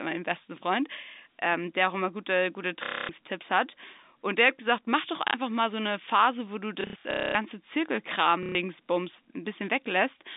meinem besten Freund, ähm, der auch immer gute, gute Trainingstipps hat. Und der hat gesagt, mach doch einfach mal so eine Phase, wo du das äh, ganze Zirkelkram-Dingsbums ein bisschen weglässt